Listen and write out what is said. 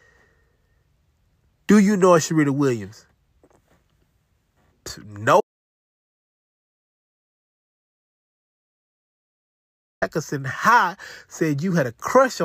Do you know Sherita Williams? No. Peckerson High said you had a crush